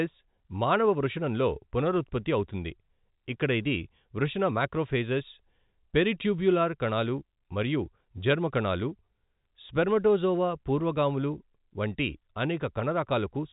మానవ వృషణంలో పునరుత్పత్తి అవుతుంది, ఇక్కడ ఇది వృషణ మాక్రోఫేజెస్, పెరిట్యూబ్యులర్ కణాలు మరియు జెర్మ్ కణాలు, స్పెర్మటోజోవా పూర్వగాములు వంటి అనేక కణరకాలకు